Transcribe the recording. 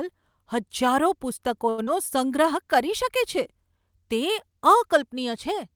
હજારો પુસ્તકોનો સંગ્રહ કરી શકે છે. તે અકલ્પનીય છે!